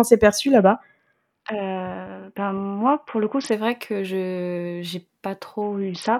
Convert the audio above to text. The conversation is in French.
c'est perçu là-bas. Ben, moi, pour le coup, c'est vrai que je j'ai pas trop eu ça